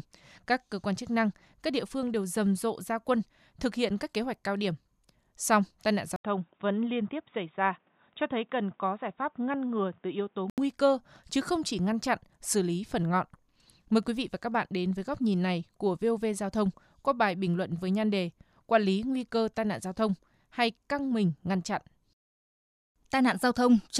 các cơ quan chức năng, các địa phương đều rầm rộ ra quân, thực hiện các kế hoạch cao điểm. Song, tai nạn giao thông vẫn liên tiếp xảy ra, cho thấy cần có giải pháp ngăn ngừa từ yếu tố nguy cơ, chứ không chỉ ngăn chặn, xử lý phần ngọn. Mời quý vị và các bạn đến với góc nhìn này của VOV Giao thông qua bài bình luận với nhan đề Quản lý nguy cơ tai nạn giao thông – hay căng mình ngăn chặn. Tai nạn giao thông trong